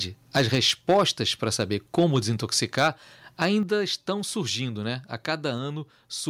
as respostas para saber como desintoxicar ainda estão surgindo, né? A cada ano surgem